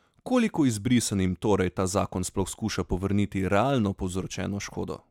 Koliko izbrisanim torej ta zakon sploh skuša povrniti realno povzročeno škodo?